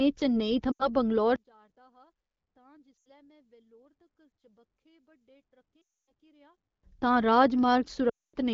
में चेन्नई थमां बैंगलोर जा'रदा हा तां जिसलै में वेल्लोर तक्कर चबक्खै बड्डे ट्रक्कें घिरेआ तां राजमार्ग सुरक्षत